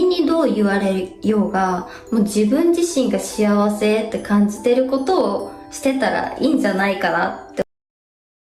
にどう言われようがもう自分自身が幸せって感じてることをしてたらいいんじゃないかなって身